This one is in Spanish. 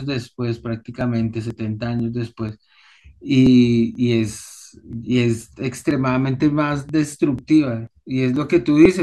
después, prácticamente 70 años después y, y es, y es extremadamente más destructiva. Y es lo que tú dices,